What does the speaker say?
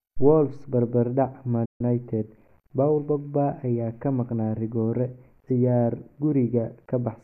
Wolves barbardac Man Utd: Paul Pogba ayaa ka maqnaa rigoore ciyaar guriga ka